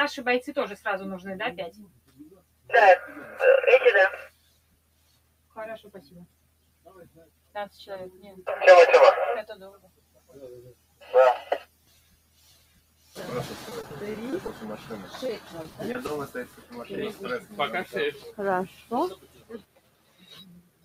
наши бойцы тоже сразу нужны, да, пять? Да, э, эти да. Хорошо, спасибо. 15 человек, нет. Чего, чего? Это долго. Да. У Я дома стоит кофемашина. Пока шесть. Хорошо.